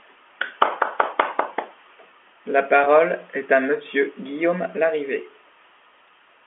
(Applaudissements sur les bancs du groupe SRC.) La parole est à Monsieur Guillaume Larrivé.